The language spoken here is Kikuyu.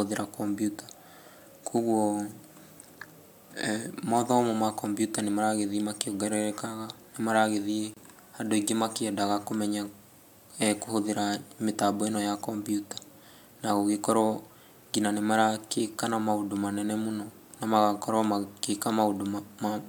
kũhũthĩra computer. Koguo mathomo ma computer nĩ maragĩthiĩ makĩongererekaga. Nĩ maragĩthiĩ andũ aingĩ makĩendaga kũmenya kũhũthĩra mĩtambo ĩno ya computer, na gũgĩkorwo nginya nĩmaragĩka na maũndũ manene mũno na magakorwo magĩka maũndũ ma